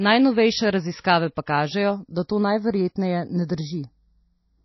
Najnovejše raziskave pa kažejo, da to najverjetneje ne drži.